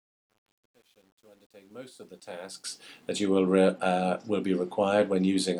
usually will be sufficient to undertake most of the tasks that you will, uh, will be required when using